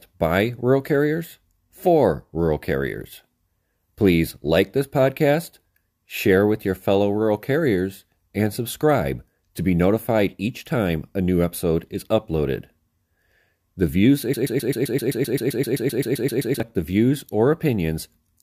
by rural carriers for rural carriers. Please like this podcast, share with your fellow rural carriers, and subscribe to be notified each time a new episode is uploaded. The views reflect the views or opinions